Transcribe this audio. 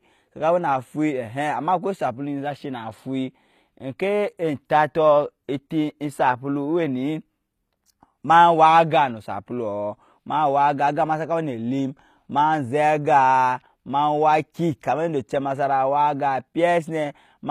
saka wɛna afuɛ ama akwɛi osapulu ugyi sa shɛ na a fuɛ ojkɛ tatɔɔ owɛni ma waga nu osapulu ma waga agama saka wɛnɛ elim ma zɛk aga ma wakit kama indɛ ochɛ ma sa na wak aga pisɛ nɛ